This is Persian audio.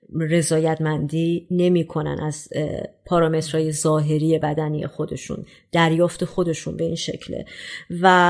رضایتمندی نمیکنن از پارامترهای ظاهری بدنی خودشون دریافت خودشون به این شکله و